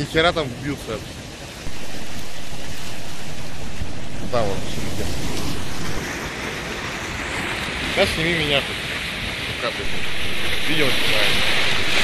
Ни хера там бьются. Да, ну вот, шумки. Сейчас сними меня тут. Как это? Видео снимаем.